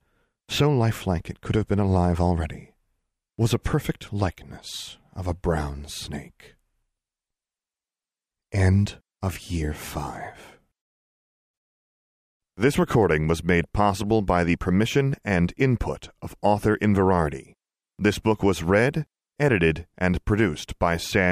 so lifelike it could have been alive already, was a perfect likeness of a brown snake. End of Year 5 This recording was made possible by the permission and input of author Inverarity. This book was read, edited, and produced by Sam